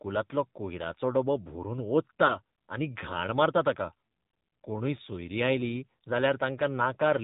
संकुलांतलो कोयराचो डबो भरून ओंतता आनी घाण मारता ताका. कोणूय सोयरीं आयलीं जाल्यार तांकां नाकार